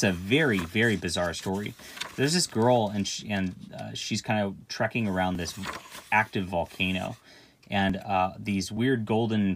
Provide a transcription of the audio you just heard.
a very very bizarre story. There's this girl, and she, and uh, she's kind of trekking around this active volcano and uh, these weird golden